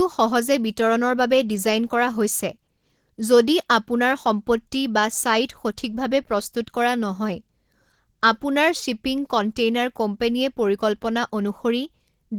সহজে বিতৰণৰ বাবে ডিজাইন কৰা হৈছে, যদি আপোনাৰ সম্পত্তি বা ছাইট সঠিকভাৱে প্ৰস্তুত কৰা নহয়, আপোনাৰ শ্বিপিং কণ্টেইনাৰ কোম্পানীয়ে পৰিকল্পনা অনুসৰি